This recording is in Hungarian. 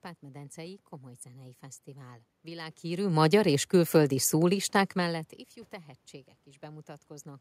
Kárpát-medencei Komoly Zenei Fesztivál. Világhírű magyar és külföldi szólisták mellett ifjú tehetségek is bemutatkoznak